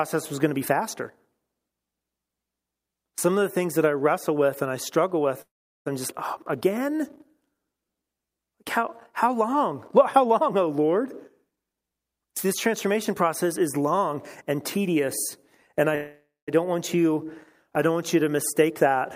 process was going to be faster. Some of the things that I wrestle with and I struggle with, I'm just oh, again? How, how long? How long, oh Lord? See, this transformation process is long and tedious, and I don't want you, I don't want you to mistake that